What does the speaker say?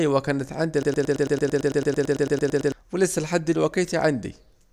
ايوه كانت عندي ولسه لحد دلوقيتي عندي